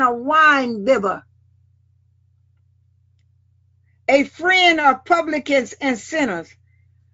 a wine bibber, a friend of publicans and sinners.